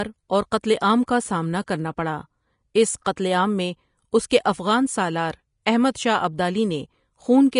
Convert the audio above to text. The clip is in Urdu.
اور قتل عام کا سامنا کرنا پڑا اس قتل عام میں اس کے افغان سالار احمد شاہ ابدالی نے خون کے